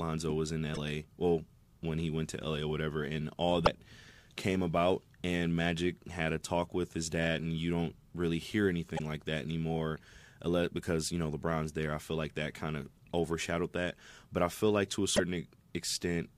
Lonzo was in LA. Well, when he went to LA or whatever, and all that came about. And Magic had a talk with his dad, and you don't really hear anything like that anymore, because you know LeBron's there. I feel like that kind of overshadowed that, but I feel like to a certain extent,